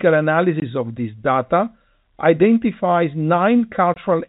analysis of this data identifies nine cultural